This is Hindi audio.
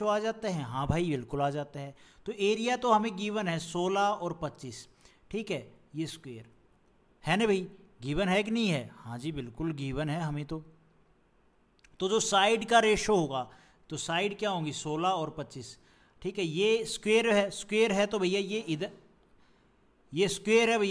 आ जाता है हाँ भाई बिल्कुल आ जाता है तो एरिया तो हमें गिवन है सोलह और पच्चीस ठीक है ये स्क्वेयर है ना भाई गिवन है कि नहीं है हाँ जी बिल्कुल गिवन है हमें तो तो जो साइड का रेशो होगा तो साइड क्या होंगी सोलह और पच्चीस ठीक है ये स्क्वेयर है स्क्वेयर है तो भैया ये इधर ये स्क्वेयर है भैया